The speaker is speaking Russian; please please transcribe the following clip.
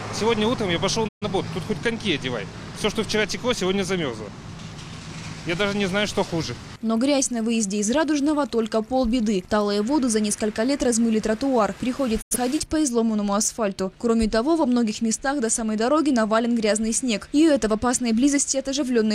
Сегодня утром я пошел работу. Тут хоть коньки одевай. Все, что вчера текло, сегодня замерзло. Я даже не знаю, что хуже. Но грязь на выезде из Радужного только полбеды. Талые воды за несколько лет размыли тротуар. Приходится ходить по изломанному асфальту. Кроме того, во многих местах до самой дороги навален грязный снег. И это в опасной близости от оживленной